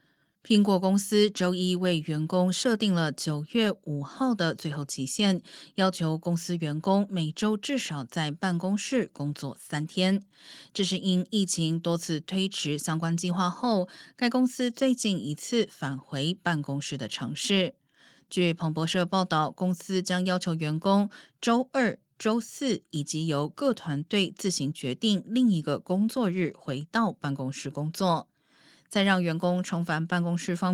苹果公司周一为员工设定了九月五号的最后期限，要求公司员工每周至少在办公室工作三天。这是因疫情多次推迟相关计划后，该公司最近一次返回办公室的尝试。据彭博社报道，公司将要求员工周二、周四以及由各团队自行决定另一个工作日回到办公室工作。在让员工重返办公室方